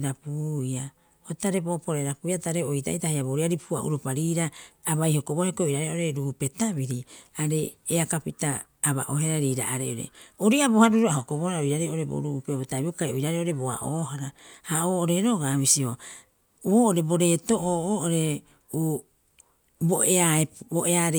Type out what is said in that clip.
pooporerapuuia. O tare pooporerapuuia tareo oitaa'ita haia boriari pua'uopa riira abai hokobohara hioko'i oiraarei oo'ore ruupe tabiri arei eakapita aba'oehara riira are'ure. Ori ii'aa bo haruro a hokobohara oiraarei oo'ore bo ruupe bo tabiri'oo kai oiraarei oo'ore boa'oohara. Ha oo'ore rogaa bisio, oo'ore bo reeto'oo oo'ore uu bo eaae- bo eaarei